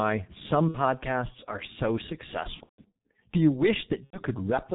why some podcasts are so successful? Do you wish that could replicate